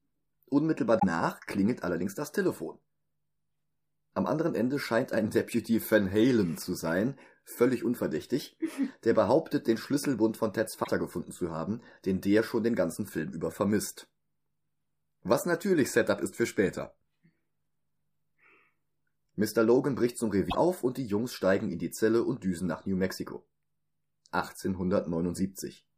Unmittelbar danach klingelt allerdings das Telefon. Am anderen Ende scheint ein Deputy Van Halen zu sein, völlig unverdächtig, der behauptet, den Schlüsselbund von Teds Vater gefunden zu haben, den der schon den ganzen Film über vermisst. Was natürlich Setup ist für später. Mr. Logan bricht zum Revier auf und die Jungs steigen in die Zelle und düsen nach New Mexico. 1879.